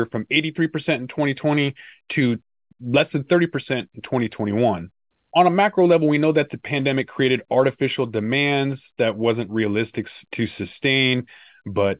from 83% in 2020 to less than 30% in 2021. On a macro level, we know that the pandemic created artificial demands that wasn't realistic to sustain but